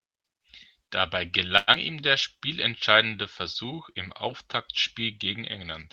Dabei gelang ihm der spielentscheidende Versuch im Auftaktspiel gegen England.